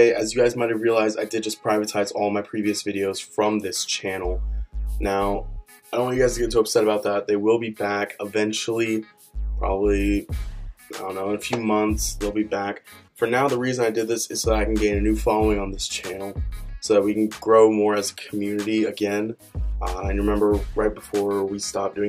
as you guys might have realized, I did just privatize all my previous videos from this channel. Now, I don't want you guys to get too upset about that. They will be back eventually, probably, I don't know, in a few months, they'll be back. For now, the reason I did this is so that I can gain a new following on this channel so that we can grow more as a community again. Uh, and remember, right before we stopped doing